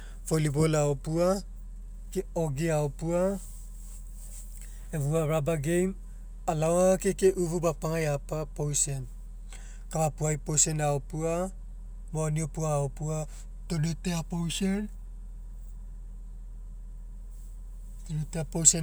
Volleyball aopua ke ogi aopua efua rubber game alao aga ke, ke ufu papagai apa poison kafapuai poison aopua moni opuaga aopua twenty toea poison, twenty toea poison